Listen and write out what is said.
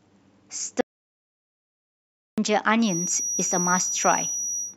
Stir ginger onions is a must try